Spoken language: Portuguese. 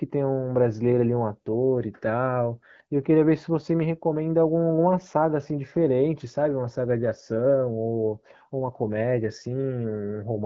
que tem um brasileiro ali, um ator e tal. E eu queria ver se você me recomenda algum, alguma saga assim diferente, sabe? Uma saga de ação ou ou uma comédia assim, um